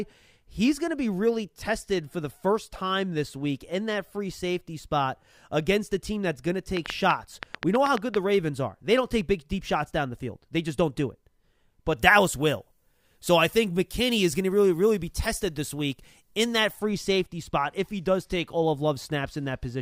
he's going to be really tested for the first time this week in that free safety spot against a team that's going to take shots. We know how good the Ravens are. They don't take big, deep shots down the field, they just don't do it. But Dallas will. So I think McKinney is going to really, really be tested this week in that free safety spot if he does take all of Love's snaps in that position